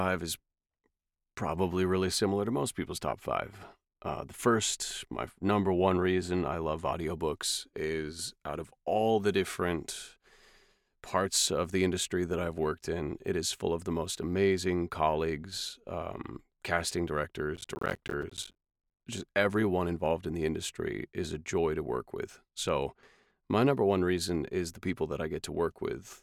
five is probably really similar to most people's top five. Uh, the first, my number one reason I love audiobooks is out of all the different parts of the industry that I've worked in, it is full of the most amazing colleagues, um, casting directors, directors, just everyone involved in the industry is a joy to work with. So, my number one reason is the people that I get to work with